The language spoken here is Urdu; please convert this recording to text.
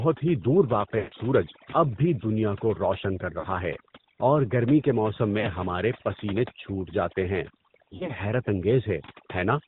بہت ہی دور واقع سورج اب بھی دنیا کو روشن کر رہا ہے اور گرمی کے موسم میں ہمارے پسینے چھوٹ جاتے ہیں، یہ حیرت انگیز ہے، ہے نا؟